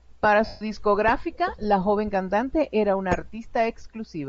Para discográfica la joven cantante era una artista exclusiva.